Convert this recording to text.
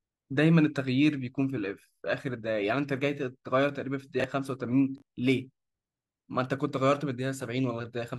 دايما التغيير بيكون في, الإف... في اخر الدقايق يعني انت رجعت تغير تقريبا في الدقيقة 85 ليه؟ ما انت كنت غيرت من الدقيقة 70 ولا الدقيقة